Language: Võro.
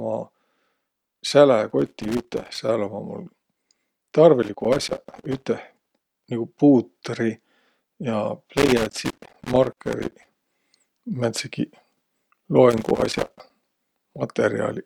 uma säläkoti üteh. Sääl ummaq mul tarviliguq as'aq üteh, nigu puutri, pleiädsiq, markõriq, määntsegiq loengu as'aq, matõrjaaliq.